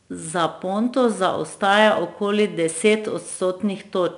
Za Ponto zaostaja okoli deset odstotnih točk.